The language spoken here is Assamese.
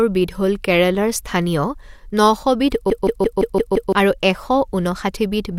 বিধ হ'ল কেৰালাৰ স্থানীয়, ন শ বিধ আৰু এশ ঊনষাঠী বিধ